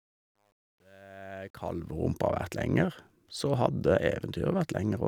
hadde kalverumpa vært lenger, så hadde eventyret vært lenger òg.